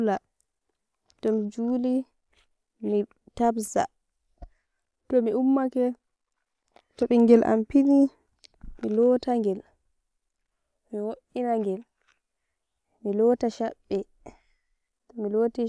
tomi juli mi tabza, tomi ummake, to ɓingel am fini milota ngel, mi wo'ina ngel, milota shaɓɓe, miloti